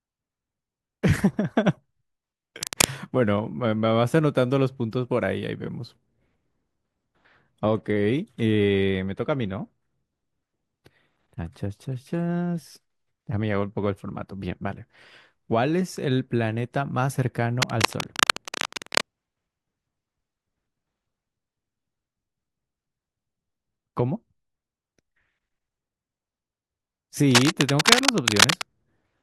Bueno, me me vas anotando los puntos por ahí, ahí vemos. Ok, eh, me toca a mí, ¿no? Chan, chas, chas, chas. Déjame llevar un poco el formato. Bien, vale. ¿Cuál es el planeta más cercano al Sol? ¿Cómo? Sí, te tengo que dar las opciones.